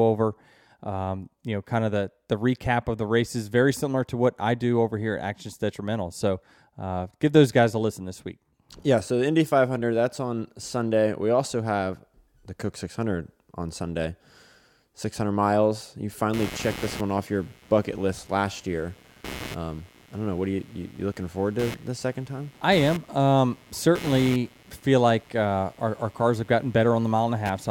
over um, you know, kind of the, the recap of the races, very similar to what I do over here at Actions Detrimental. So uh, give those guys a listen this week. Yeah, so the Indy 500, that's on Sunday. We also have the Coke 600 on Sunday. 600 miles. You finally checked this one off your bucket list last year. Um, I don't know. What are you, you, you looking forward to the second time? I am. Um, certainly, feel like uh, our, our cars have gotten better on the mile and a half. So